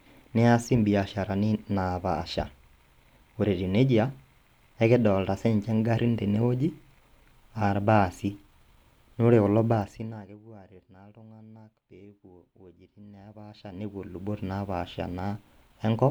neasi imbiasharani naapaasha. Ore etiu neija ekidolita sininche ingarrin tenewueji aailbaasi naaore kulo baasi naakepuo aret naa iltung'anak peepuo wuejitin neepaasha nepuo lubot naapaasha naa enkop.